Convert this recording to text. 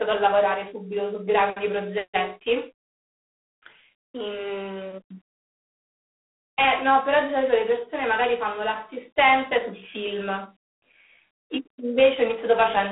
a lavorare subito su grandi progetti. In- Eh, no, però di solito le persone magari fanno l'assistente sul film. Io invece ho iniziato facendo